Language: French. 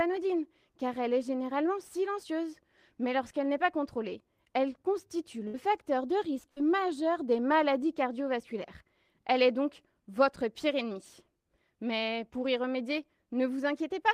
anodine, car elle est généralement silencieuse, mais lorsqu'elle n'est pas contrôlée, elle constitue le facteur de risque majeur des maladies cardiovasculaires. Elle est donc votre pire ennemi. Mais pour y remédier, ne vous inquiétez pas,